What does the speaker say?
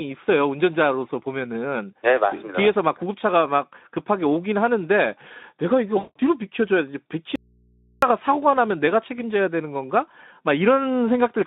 있어요. 운전자로서 보면은 네 맞습니다. 뒤에서 막 구급차가 막 급하게 오긴 하는데 내가 이거 어디로 비켜줘야 되지? 비키 비끼다가 사고가 나면 내가 책임져야 되는 건가? 막 이런 생각들